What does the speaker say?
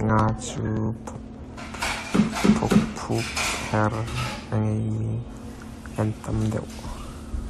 Nga cu phukphuher a ngeimi an tam deuh.